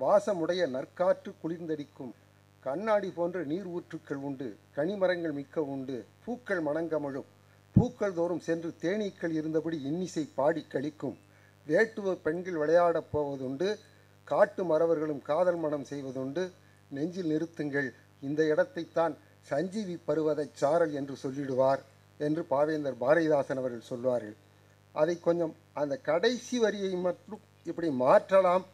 வாசமுடைய நற்காற்று குளிர்ந்தடிக்கும் கண்ணாடி போன்ற நீர் ஊற்றுக்கள் உண்டு கனிமரங்கள் மிக்க உண்டு பூக்கள் மணங்கமழும் பூக்கள் தோறும் சென்று தேனீக்கள் இருந்தபடி இன்னிசை பாடி கழிக்கும் வேட்டுவ பெண்கள் விளையாடப் போவதுண்டு காட்டு மறவர்களும் காதல் மனம் செய்வதுண்டு நெஞ்சில் நிறுத்துங்கள் இந்த இடத்தைத்தான் சஞ்சீவி பருவதைச் சாரல் என்று சொல்லிடுவார் என்று பாவேந்தர் பாரதிதாசன் அவர்கள் சொல்வார்கள் அதை கொஞ்சம் அந்த கடைசி வரியை மட்டும் இப்படி மாற்றலாம்